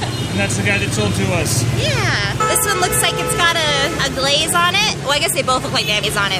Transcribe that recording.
and that's the guy that sold them to us. Yeah. This one looks like it's got a, a glaze on it. Well, I guess they both look like they have glaze on it,